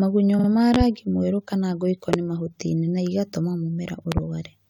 magunyũma rangi wa mwerũ kana ngoikoni mahutinĩ na ĩgatũma mũmera ũrware